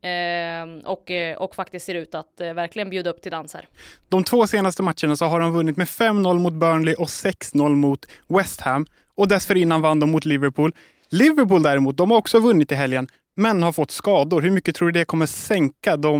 och, och faktiskt ser ut att verkligen bjuda upp till dans här. De två senaste matcherna så har de vunnit med 5-0 mot Burnley och 6-0 mot West Ham och dessförinnan vann de mot Liverpool. Liverpool däremot, de har också vunnit i helgen men har fått skador. Hur mycket tror du det kommer sänka dem